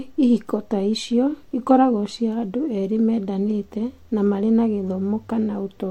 ihiko ta icio ikoragwo cia andũ erĩ mendanĩte na marĩ na gĩthomo kana ũtonga